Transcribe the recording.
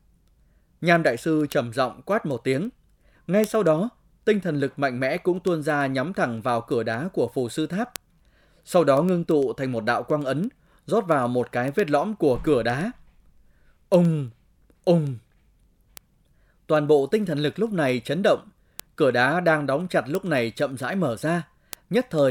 Nham đại sư trầm giọng quát một tiếng. Ngay sau đó, tinh thần lực mạnh mẽ cũng tuôn ra nhắm thẳng vào cửa đá của phù sư tháp. Sau đó ngưng tụ thành một đạo quang ấn, rót vào một cái vết lõm của cửa đá. Ông! Ông! Toàn bộ tinh thần lực lúc này chấn động. Cửa đá đang đóng chặt lúc này chậm rãi mở ra. Nhất thời,